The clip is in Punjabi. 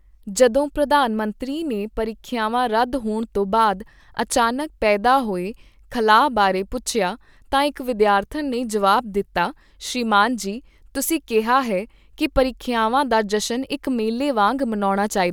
ਜਦੋਂ ਪ੍ਰਧਾਨ ਮੰਤਰੀ ਨੇ ਪਰੀਖਿਆਵਾਂ ਰੱਦ ਹੋਣ ਤੋਂ ਬਾਅਦ ਅਚਾਨਕ ਪੈਦਾ ਹੋਏ ਖ਼ਲਾਅ ਬਾਰੇ ਪੁੱਛਿਆ, ਤਾਂ ਇੱਕ ਵਿਦਿਆਰਥਣ ਨੇ ਜਵਾਬ ਦਿੱਤਾ ਸ਼੍ਰੀਮਾਨ ਜੀ, ਤੁਸੀਂ ਕਿਹਾ ਹੈ ਕਿ ਪਰੀਖਿਆਵਾਂ ਦਾ ਜਸ਼ਨ ਇੱਕ ਮੇਲੇ ਵਾਂਗ ਮਨਾਉਣਾ ਚਾਹੀਦਾ